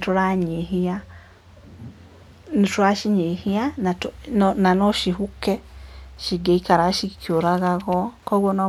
tũracinyihia na cihuke cingĩikara cikĩũragagwo, kwoguo no